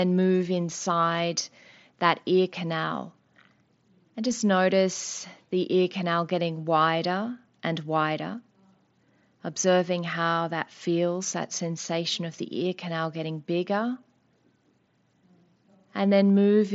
then move inside that ear canal. And just notice the ear canal getting wider and wider observing how that feels, that sensation of the ear canal getting bigger. And then moving